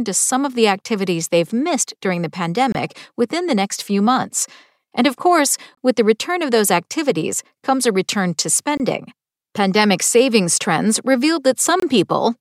to some of the activities they've missed during the pandemic within the next few months. And of course, with the return of those activities comes a return to spending. Pandemic savings trends revealed that some people,